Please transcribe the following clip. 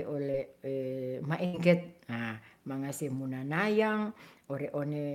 ole maengket, mangaase munanaya ore' one